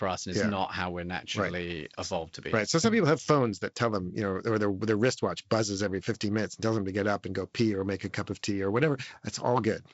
for us, and it's yeah. not how we're naturally right. evolved to be. Right. So some people have phones that tell them, you know, or their, their wristwatch buzzes every 15 minutes and tells them to get up and go pee or make a cup of tea or whatever. That's all good.